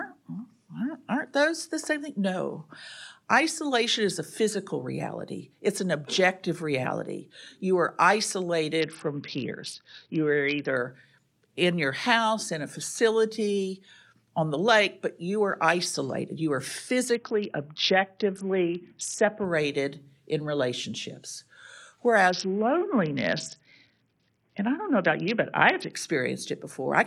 aren't, aren't, those the same thing? No. Isolation is a physical reality, it's an objective reality. You are isolated from peers. You are either in your house, in a facility, on the lake, but you are isolated. You are physically, objectively separated in relationships. Whereas loneliness, and I don't know about you, but I have experienced it before. I